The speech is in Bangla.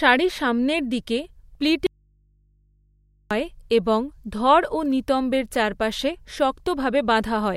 শাড়ি সামনের দিকে, প্লিটের হয় এবং ধড় ও নিতম্বের চারপাশে, শক্তভাবে বাঁধা হয়।